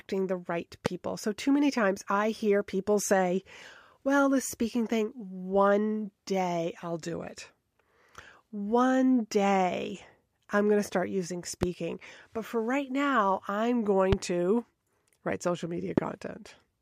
the right people. So, too many times I hear people say, well, this speaking thing, one day I'll do it. One day I'm going to start using speaking. But for right now, I'm going to write social media content.